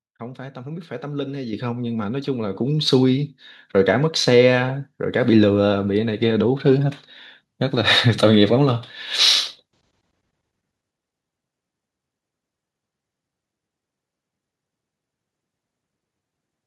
không phải tâm không biết phải tâm linh hay gì không nhưng mà nói chung là cũng xui rồi cả mất xe rồi cả bị lừa bị cái này kia đủ thứ hết rất là tội nghiệp lắm luôn